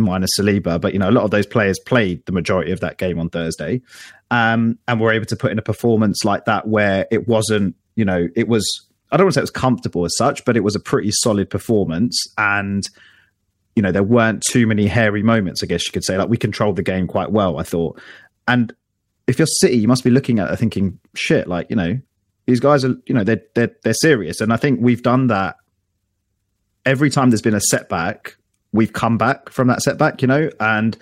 minus Saliba, but you know a lot of those players played the majority of that game on Thursday, um, and were able to put in a performance like that where it wasn't, you know, it was I don't want to say it was comfortable as such, but it was a pretty solid performance. And, you know, there weren't too many hairy moments, I guess you could say. Like we controlled the game quite well, I thought. And if you're City, you must be looking at it thinking, shit, like, you know, these guys are, you know, they're they're they're serious. And I think we've done that every time there's been a setback, we've come back from that setback, you know. And,